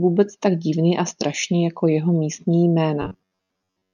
vůbec tak divný a strašný jako jeho místní jména.